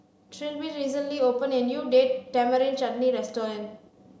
Trilby recently opened a new Date Tamarind Chutney restaurant